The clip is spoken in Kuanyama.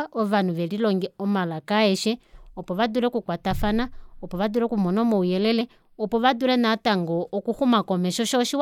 ovanhu velilonge omalaka aeshe opo vadule okukwatafana opo vadule okumona omauyelele opo vadule natango okuxuma komesho shoo oshiwana